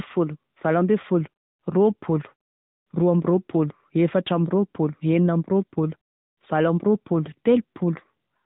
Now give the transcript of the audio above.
folo, valo ambe folo, roapolo, roa ambe roapolo, efatry ambe roapolo, enina ambe roapolo, valo ambe roapolo, telopolo,